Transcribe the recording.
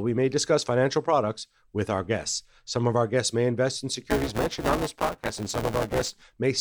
we may discuss financial products with our guests. Some of our guests may invest in securities mentioned on this podcast, and some of our guests may